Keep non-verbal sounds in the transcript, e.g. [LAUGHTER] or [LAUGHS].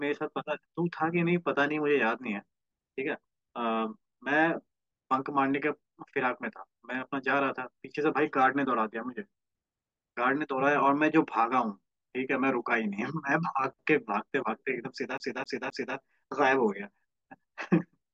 मेरे साथ पता तू था कि नहीं पता नहीं मुझे याद नहीं है ठीक है आ, मैं बंक मारने के फिराक में था मैं अपना जा रहा था पीछे से भाई गार्ड ने दौड़ा दिया मुझे गार्ड ने दौड़ाया और मैं जो भागा हूँ ठीक है मैं रुका ही नहीं [LAUGHS] मैं भाग के भागते भागते एकदम सीधा गायब हो गया [LAUGHS]